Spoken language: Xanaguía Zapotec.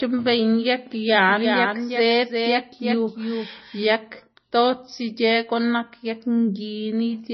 c̲h̲uꞌnnbeyná yag yan, yag zed, yag yu, yag ptoꞌts ic̲h̲ë guꞌn nak yag ngin,